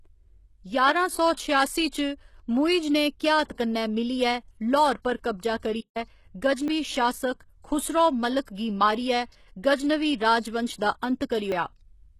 ञारां सौ छेआसी च मुइज ने घियात कन्नै मिलियै ल्हौर पर कब्जा करियै, गजनवी शासक खुसरौ मलिक गी मारियै गजनवी राजवंश दा अंत करी ओड़ेआ।